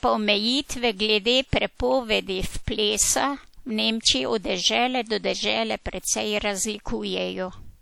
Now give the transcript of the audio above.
pa omejitve glede prepovedi v plesa v Nemčiji od dežele do dežele precej razlikujejo.